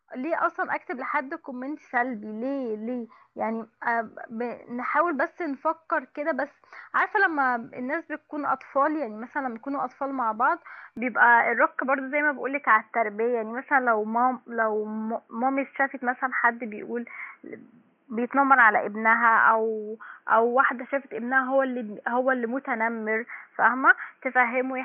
ليه اصلا اكتب لحد كومنت سلبي ليه ليه يعني آه، ب- نحاول بس نفكر كده بس عارفه لما الناس بتكون اطفال يعني مثلا لما يكونوا اطفال مع بعض بيبقى الرك برضو زي ما بقولك على التربيه يعني مثلا لو مام لو م- مامي شافت مثلا حد بيقول بيتنمر على ابنها او او واحده شافت ابنها هو اللي هو اللي متنمر فاهمه تفهمه يا